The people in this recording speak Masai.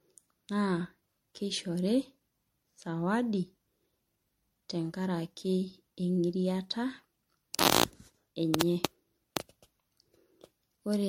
naa, kishori sawadi tenkaraki engiriata enye. Ore